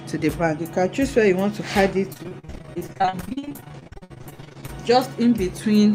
to the band you can choose where you want to add it to it can be just in between